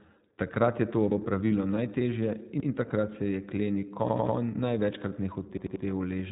Takrat je to opravilo najtežje in takrat se jekleni konj največkrat nehote uleže